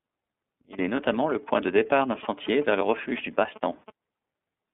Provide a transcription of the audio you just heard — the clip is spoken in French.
Il est notamment le point de départ d'un sentier vers le refuge du Bastan.